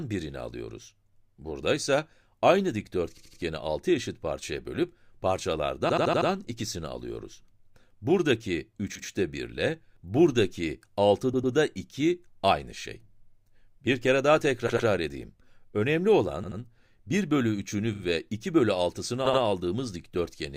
birini alıyoruz. Burada ise aynı dikdörtgeni 6 eşit parçaya bölüp parçalardan ikisini alıyoruz. Buradaki 3'te 1 ile buradaki 6'da 2 aynı şey. Bir kere daha tekrar edeyim. Önemli olan 1 bölü 3'ünü ve 2 bölü 6'sını aldığımız dikdörtgenin